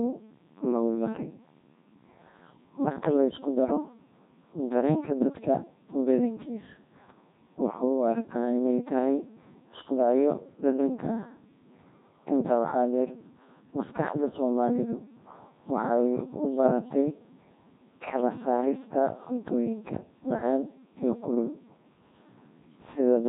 lagu dare, marka laisku fiiriyo dareenka dadka badankiis wuxuu arkaa inaay tahay isku dacyo dadanka ah, tan kale waxaa deer maskaxda somalida waxeey ubarate kala saarista cuntooyinka macan iyo kulul, sida